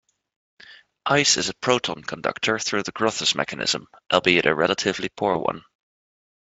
Ice is a proton conductor through the Grotthuss mechanism, albeit a relatively poor one.